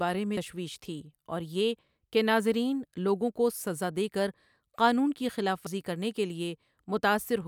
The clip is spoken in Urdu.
بارے میں تشویش تھی، اور یہ کہ ناظرین لوگوں کو سزا دے کر قانون کی خلاف ورزی کرنے کے لیے متاثر